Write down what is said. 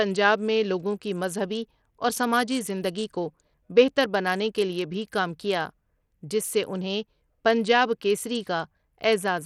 پنجاب میں لوگوں کی مذہبی اور سماجی زندگی کو بہتر بنانے کے لیے بھی کام کیا، جس سے انہیں پنجاب کیسری کا اعزاز